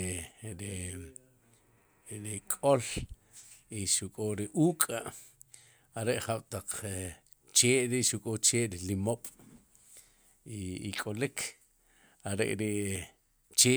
ri k'ol i xuq k'o ri uk'a'are jab'taq e chee ri'xuq k'o chee ri ilmoob'ik'olik are ri chee